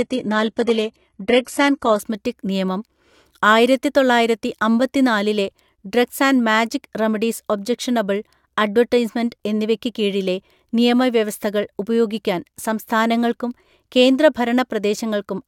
ആയിരത്തിതൊള്ളായിരത്തിനാല്പതിലേ drugs and cosmetic നിയമം, ആയിരത്തിതൊള്ളായിരത്തിഅമ്പത്തിനാലിലെ drugs and magic remedies objectionable‍ advertisement എന്നിവയ്ക്ക് കീഴിലെ നിയമവ്യവസ്ഥകള്‍ ഉപയോഗിക്കാന് സംസ്ഥാനങ്ങള്‍ക്കും, കേന്ദ്ര ഭരണ പ്രദേശങ്ങള്‍ക്കും